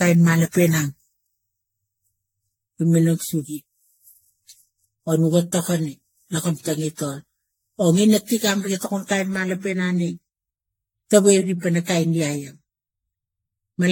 kain malape nang i mminang sugi o noga tokone lakam tengitol o ina tigun ri tokon kain malapenani kawai ri pana kain yaya